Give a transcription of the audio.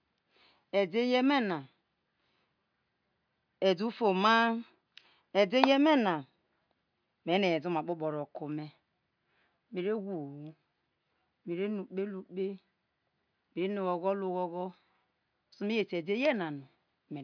ede eye me na ede ufono e̱de̱ eye ma na meric no ede oma kpokpo̱ ro ke o̱ me mere gwu hu me̱re̱ no̱ ukpe ruo ukpe mere no̱ ukpe ruo ukpe mere no̱ ogho̱ ruo̱ ogho gho so me je te e̱de eye na no me